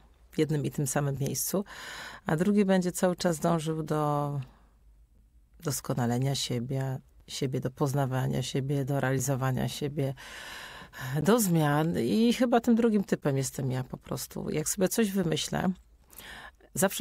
w jednym i tym samym miejscu, a drugi będzie cały czas dążył do doskonalenia siebie, siebie do poznawania siebie, do realizowania siebie, do zmian. I chyba tym drugim typem jestem ja po prostu. Jak sobie coś wymyślę, zawsze